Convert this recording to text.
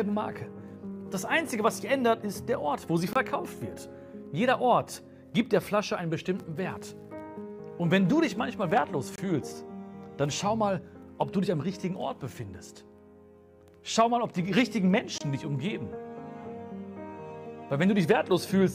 Marke. Das Einzige, was sich ändert, ist der Ort, wo sie verkauft wird. Jeder Ort gibt der Flasche einen bestimmten Wert. Und wenn du dich manchmal wertlos fühlst, dann schau mal, ob du dich am richtigen Ort befindest. Schau mal, ob die richtigen Menschen dich umgeben. Weil wenn du dich wertlos fühlst,